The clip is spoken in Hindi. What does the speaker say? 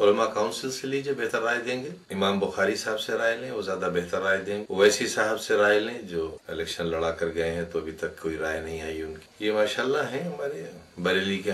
उलमा काउंसिल से लीजिए बेहतर राय देंगे इमाम बुखारी साहब से राय लें वो ज्यादा बेहतर राय देंगे वैसी साहब से राय लें जो इलेक्शन लड़ा कर गए हैं तो अभी तक कोई राय नहीं आई उनकी ये माशाल्लाह है हमारे बरेली के